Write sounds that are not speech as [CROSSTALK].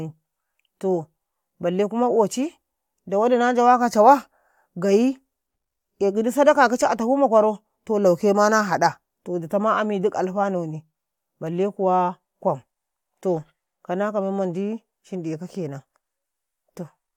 to [UNINTELLIGIBLE] oci dau wadi na njawa cawa gayi eyi gidi sadaka kicai a tafu ma kwaro laukema na haɗa to ditauma ami giɗ alfanone bale kuwa kwam to kanafa men mandishinɗeka kenam toh.